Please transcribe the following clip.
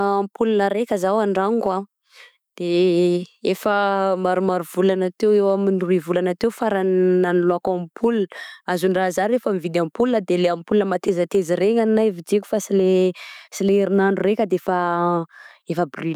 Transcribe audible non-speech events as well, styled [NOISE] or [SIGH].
ampoule raika zao andragnoko a de efa [HESITATION] maromaro volana teo eo amin'ny roy volana teo farany nanoloako ampoule, azony raha zaho refa mividy ampoule de le ampoule matezateza reny anahy vidiako fa sy le sy le herinandro raika defa bruler.